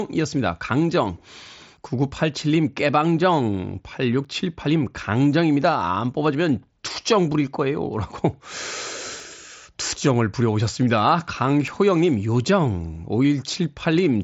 강정. 9987님 깨방정, 8678님 강정입니다. 안 뽑아주면 투정 부릴 거예요. 라고 수정을 부려오셨습니다. 강효영님, 요정. 5178님,